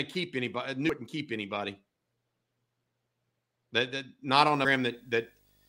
to keep anybody. A new wouldn't keep anybody. That, that not on a program that that